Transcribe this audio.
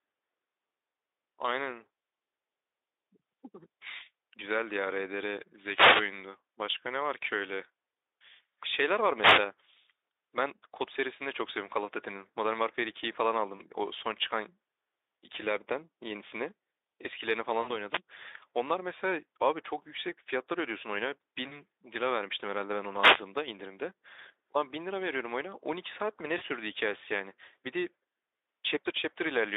Aynen. Güzeldi ya RDR. Zevkli oyundu. Başka ne var ki öyle? Şeyler var mesela. Ben kod serisini de çok seviyorum Call of Duty'nin. Modern Warfare 2'yi falan aldım. O son çıkan ikilerden yenisini. Eskilerini falan da oynadım. Onlar mesela abi çok yüksek fiyatlar ödüyorsun oyuna. bin lira vermiştim herhalde ben onu aldığımda indirimde. Lan 1000 lira veriyorum oyuna. 12 saat mi ne sürdü hikayesi yani. Bir de chapter chapter ilerliyor